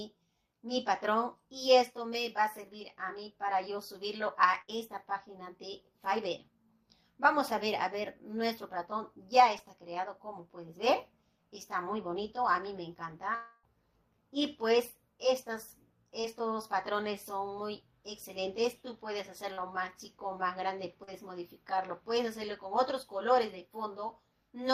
mi patrón y esto me va a servir a mí para yo subirlo a esta página de Fiverr. Vamos a ver, a ver, nuestro patrón ya está creado, como puedes ver. Está muy bonito, a mí me encanta. Y pues estas, estos patrones son muy excelentes. Tú puedes hacerlo más chico, más grande, puedes modificarlo, puedes hacerlo con otros colores de fondo, no